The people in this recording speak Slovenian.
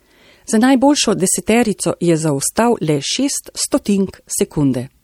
Za najboljšo deseterico je zaostal le šest stotink sekunde.